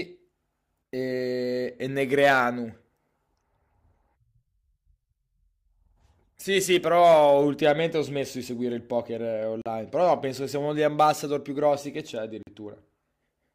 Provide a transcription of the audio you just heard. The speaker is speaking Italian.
e... e Negreanu. Sì, sì, però ultimamente ho smesso di seguire il poker eh, online. Però no, penso che sia uno degli ambassador più grossi che c'è addirittura.